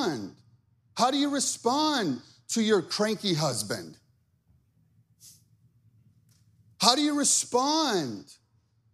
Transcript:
how do you respond to your cranky husband? How do you respond